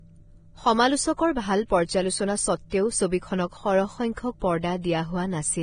সমালোচকৰ ভাল পৰ্যালোচনা স্বত্বেও, ছবিখনক সৰহ সংখ্যক পৰ্দা দিয়া হোৱা নাছিল।